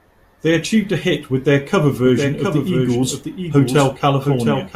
They achieved a hit with their cover version of The Eagles' "Hotel California".